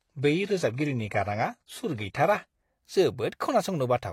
बै रोजाबगिरिनि गाराङा सुर गैथारा। जोबोद खोनासंनो बाथाव।